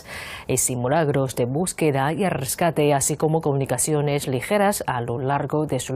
y simulacros de búsqueda y rescate, así como comunicaciones ligeras a lo largo de su